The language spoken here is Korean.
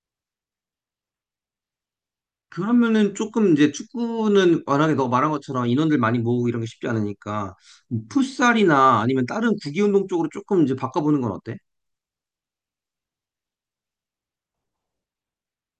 그러면은 조금 이제 축구는 워낙에 너 말한 것처럼 인원들 많이 모으고 이런 게 쉽지 않으니까 풋살이나 아니면 다른 구기 운동 쪽으로 조금 이제 바꿔보는 건 어때?